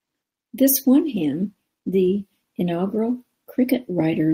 This won him the inaugural Cricket Writers'